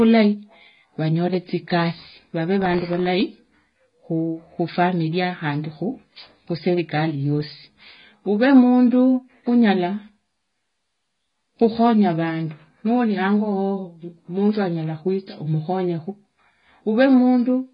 vulai vanyole zigasi vavee vandu valai khufamilia khandi khusesekali yosi uvee mundu unyala khukhonya vandu nuri hango hoho mundu anyalakhuza amukhonge khu aveemundu